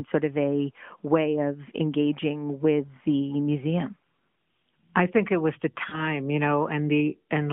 sort of a way of engaging with the museum? I think it was the time, you know, and the and